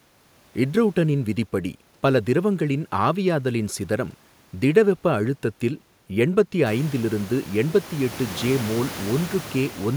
இட்றௌட்டனின் விதிப்படி பல திரவங்களின் ஆவியாதலின் சிதறம் திடவெப்ப அழுத்தத்தில் எண்பத்தி ஐந்திலிருந்து எண்பத்தி எட்டு ஜே மோல் ஒன்று கே